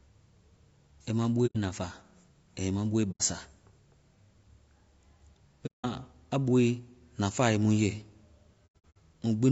ai mua boe basa, ai mua boe nafa. a boe nafae mu ye, mu bi